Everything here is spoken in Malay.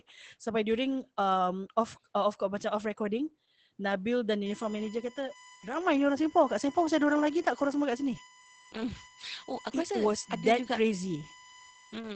Sampai during um, off uh, off uh, macam off recording, Nabil dan from manager kata, ramai ni orang Singapore. Kat Singapore masih ada orang lagi tak? Korang semua kat sini. Mm. Oh, aku It rasa It was ada that juga. crazy. Mm.